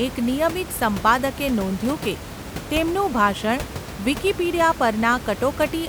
એક નિયમિત સંપાદકે નોંધ્યું કે તેમનું ભાષણ વિકિપીડિયા પરના કટોકટી